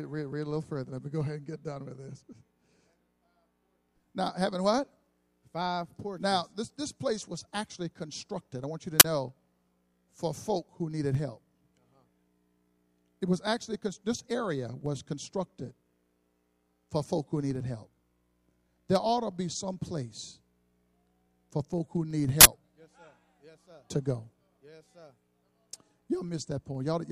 read, read a little further. Let me go ahead and get done with this. Now, having what? Five porches. Now, this, this place was actually constructed, I want you to know, for folk who needed help. Uh-huh. It was actually, this area was constructed for folk who needed help. There ought to be some place for folk who need help yes, sir. Yes, sir. to go. Yes, sir. Y'all missed that point. Y'all, y'all